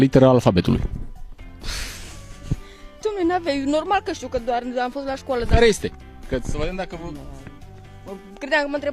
literă a alfabetului? Dom'le, n-aveai, normal că știu că doar am fost la școală, dar... Care este? Că să vedem dacă... Credeam că mă